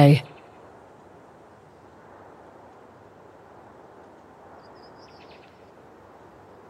day.